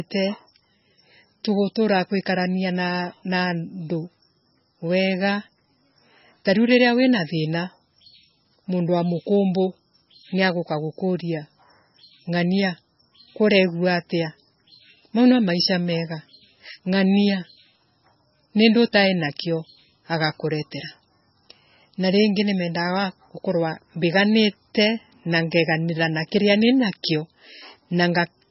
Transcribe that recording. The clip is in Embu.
tugutara guikarania na Na andu wega. Tariu riria wina thina mundu wa mukumbu niaguka gukuria. ngania nindwii utainakio Agakuretera. Na ringi nimendaga gukorwa mbiganirite na ngeganira na kiria ni nakio. Na nga